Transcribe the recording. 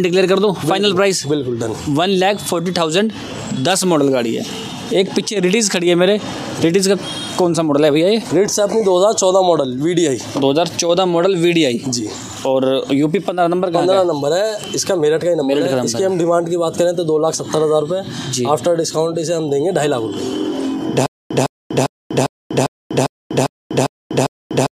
declare कर दो final price बिल्कुल done one lakh forty thousand दस मॉडल गाड़ी है एक पीछे रिडीज खड़ी है मेरे रिडीज का कौन सा मॉडल है भैया ये रिड्स है अपनी 2014 मॉडल वीडीआई 2014 मॉडल वीडीआई जी और यूपी पंद्रह नंबर का पंद्रह नंबर है इसका मेरठ का ही नंबर है इसकी हम डिमांड की बात करें तो दो लाख सत्तर हज़ार रुपये आफ्टर डिस्काउंट इसे हम देंगे ढाई लाख रुपये ढाई